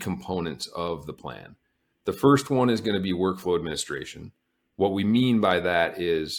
components of the plan. The first one is going to be workflow administration. What we mean by that is